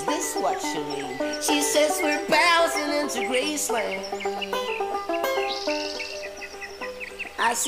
this what you mean? She says, We're bouncing into Graceland. I